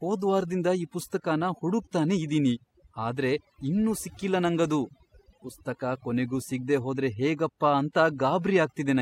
ಹೋದ್ವಾರ್ದಿಂದ ಈ ಪುಸ್ತಕನ ಹುಡುಕ್ತಾನೇ ಇದೀನಿ ಆದ್ರೆ ಇನ್ನೂ ಸಿಕ್ಕಿಲ್ಲ ನಂಗದು. ಪುಸ್ತಕ ಕೊನೆಗೂ ಸಿಗ್ದೇ ಹೋದ್ರೆ ಹೇಗಪ್ಪಾ ಅಂತ ಗಾಬ್ರಿ ಆಗ್ತಿದೆ